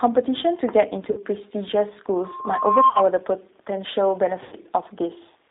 competition to get into prestigious schools might overpower the potential benefits of this